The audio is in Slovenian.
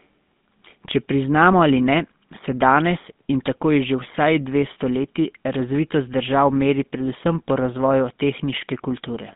Če priznamo ali ne, se danes, in tako je že vsaj dve stoletji, razvitost držav meri predvsem po razvoju tehniške kulture.